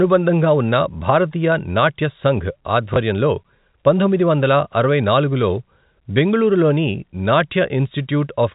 అనుబంధంగా ఉన్న భారతీయ నాట్య సంఘ్ ఆధ్వర్యంలో పంతొమ్మిది వందల అరవై నాలుగులో బెంగళూరులోని నాట్య ఇన్స్టిట్యూట్ ఆఫ్